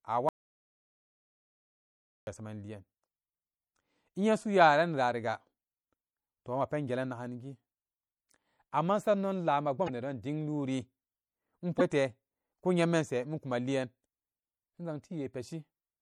a wa be saman liin, inye su nyaren da ri ga to ma pen gelan nagenigi, amma in sanno inla ma pbomsa nedon ding luri in pok be te ku nyammense inku ma liin, in zang ti we peshi